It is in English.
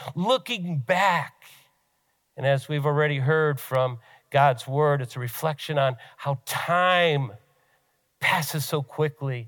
looking back. And as we've already heard from God's word, it's a reflection on how time passes so quickly